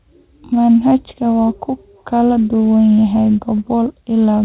Manhajka waa ku kala duwan yahay gobol ilaa